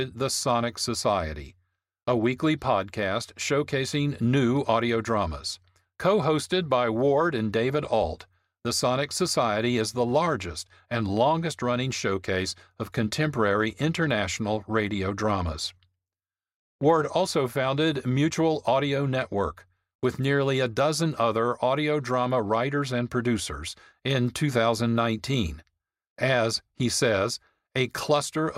the Sonic Society, a weekly podcast showcasing new audio dramas. Co hosted by Ward and David Alt, the Sonic Society is the largest and longest running showcase of contemporary international radio dramas. Ward also founded Mutual Audio Network, with nearly a dozen other audio drama writers and producers in 2019 as, he says, a cluster